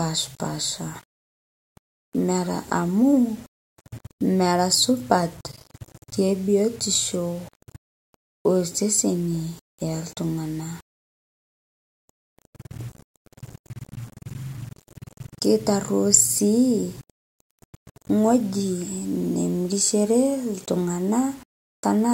napashpaasha mera amu mera supat tebiotisho oseseni oltungana, keitaruo sii ngoji nemirisheree ltung'ana tanaa